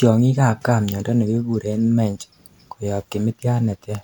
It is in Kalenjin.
tiongikab gaa miando nekikuren mange koyob kimitiat neter